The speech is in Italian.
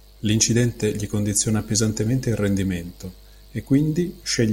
L'incidente gli condiziona pesantemente il rendimento e quindi sceglie